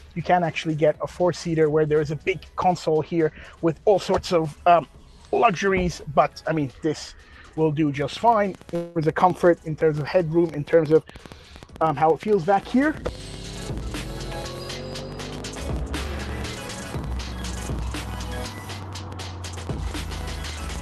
You can actually get a four-seater where there is a big console here with all sorts of um, luxuries. But I mean, this will do just fine in terms of comfort, in terms of headroom, in terms of um, how it feels back here.